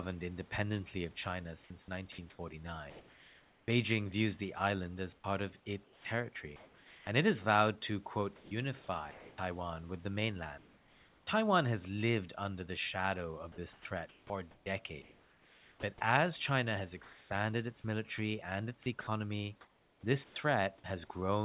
governed independently of China since 1949, Beijing views the island as part of its territory, and it has vowed to, quote, unify Taiwan with the mainland. Taiwan has lived under the shadow of this threat for decades. But as China has expanded its military and its economy, this threat has grown